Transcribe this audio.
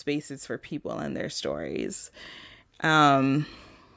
spaces for people and their stories. Um,